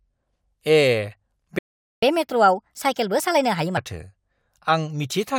ए! बे मेट्र'आव साइकेलबो सालायनो हायो माथो! आं मिथिथारामोन!